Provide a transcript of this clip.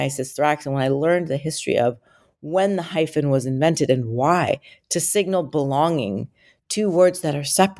Thrax and when I learned the history of when the hyphen was invented and why to signal belonging, two words that are separate